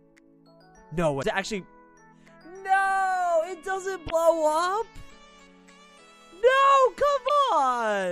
No, wait. it actually... No! It doesn't blow up? No! Come on!